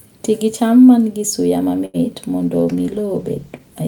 Ti gi cham ma nigi suya mamit mondo omi lowo obed